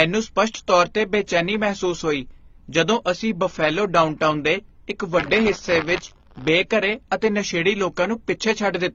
ਮੈਨੂੰ ਸਪੱਸ਼ਟ ਤੌਰ 'ਤੇ ਬੇਚੈਨੀ ਮਹਿਸੂਸ ਹੋਈ ਜਦੋਂ ਅਸੀਂ ਬਫੇਲੋ ਡਾਊਨਟਾਊਨ ਦੇ ਇੱਕ ਵੱਡੇ ਹਿੱਸੇ ਵਿੱਚ ਬੇਘਰੇ ਅਤੇ ਨਸ਼ੇੜੀ ਲੋਕਾਂ ਨੂੰ ਪਿੱਛੇ ਛੱਡ